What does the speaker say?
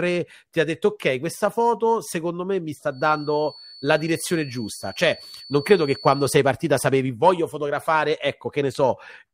ti ha detto ok, questa foto secondo me mi sta dando la direzione giusta, cioè non credo che quando sei partita sapevi voglio fotografare, ecco che ne so,